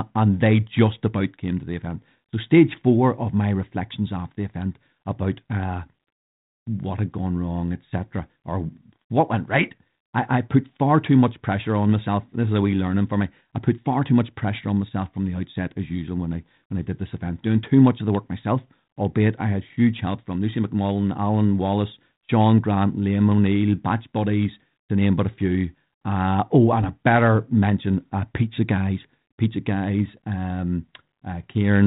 and they just about came to the event. So, stage four of my reflections after the event about uh, what had gone wrong, etc., or what went right, I, I put far too much pressure on myself. This is a wee learning for me. I put far too much pressure on myself from the outset, as usual, when I when I did this event, doing too much of the work myself, albeit I had huge help from Lucy McMullen, Alan Wallace, John Grant, Liam O'Neill, Batch Buddies, to name but a few. Uh, oh, and I better mention uh, Pizza Guys. Pizza Guys, um, uh, Kieran,